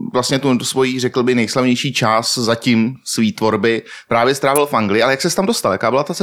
vlastně tu svoji, řekl by, nejslavnější část zatím svý tvorby právě strávil v Anglii, ale jak se tam dostal, jaká byla ta